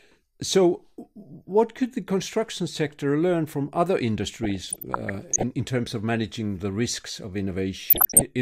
So, what could the construction sector learn from other industries uh, in, in terms of managing the risks of innovation,